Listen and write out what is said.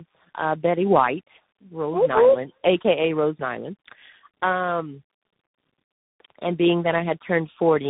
uh, Betty White, Rose mm-hmm. Nylund, aka Rose Nylund. Um, and being that I had turned 40